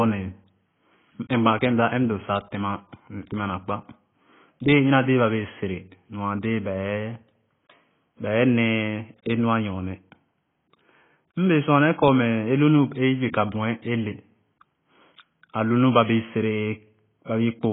nee m ɛm kèn mala ɛm doo sa tema na kpa dɛɛ a ìna dɛɛ nua dɛɛ bae bae nee enu a nyɔ-ne m bee sua nee kor mɛ a lu nu yebe Ka bue ele a lu nu ba tere e